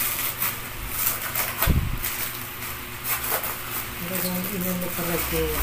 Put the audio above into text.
Talagang inano talaga.